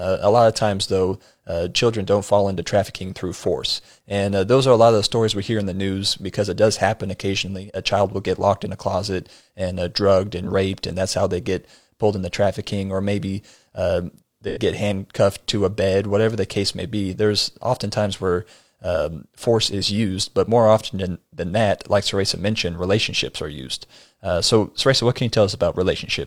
Uh, a lot of times, though, uh, children don't fall into trafficking through force, and uh, those are a lot of the stories we hear in the news because it does happen occasionally. A child will get locked in a closet and uh, drugged and raped, and that's how they get pulled into trafficking, or maybe. they get handcuffed to a bed, whatever the case may be. There's oftentimes where um, force is used, but more often than, than that, like Sarissa mentioned, relationships are used. Uh, so, Sarissa, what can you tell us about relationships?